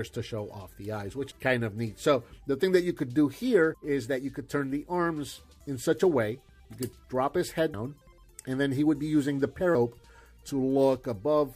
to show off the eyes, which kind of neat. So the thing that you could do here is that you could turn the arms in such a way you could drop his head down, and then he would be using the periscope to look above